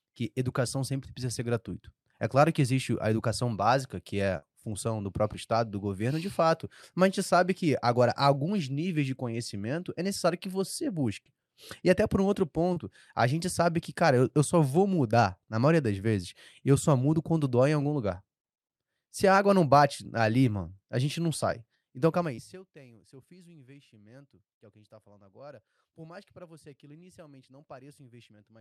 que educação sempre precisa ser gratuito. É claro que existe a educação básica, que é função do próprio Estado, do governo, de fato. Mas a gente sabe que, agora, alguns níveis de conhecimento é necessário que você busque. E até por um outro ponto, a gente sabe que, cara, eu, eu só vou mudar, na maioria das vezes, eu só mudo quando dói em algum lugar. Se a água não bate ali, mano, a gente não sai. Então, calma aí, se eu tenho, se eu fiz um investimento, que é o que a gente está falando agora, por mais que para você aquilo inicialmente não pareça um investimento, mas